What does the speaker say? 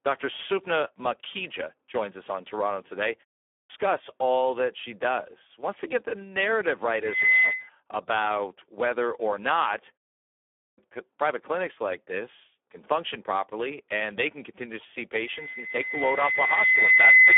Dr. Sapna Makija joins us on Toronto today discuss all that she does. Wants to get the narrative right as well about whether or not private private clinics like this can function properly and they can continue to see patients and take the load off the hospitals. That's the